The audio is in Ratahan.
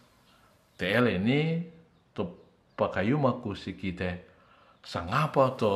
teeleni pakayumaku sikite sangapato